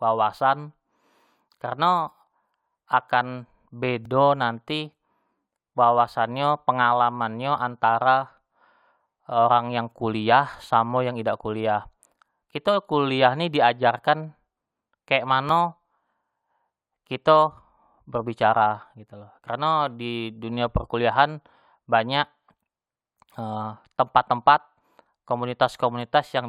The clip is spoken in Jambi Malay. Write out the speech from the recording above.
wawasan, kareno akan bedo nanti wawasannyo, pengalamannyo antara orang yang kuliah samo yang idak kuliah, kito kuliah ni di ajarkan kek mano kito berbicara gitu lo, kareno di dunia perkuliahan banyak tempat-tempat, komunitas-komunitas yang